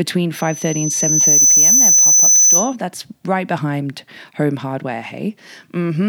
between 5.30 and 7.30 p.m their pop-up store that's right behind home hardware hey mm-hmm